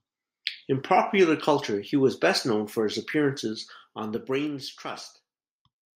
In popular culture he was best known for his appearances on The Brains Trust.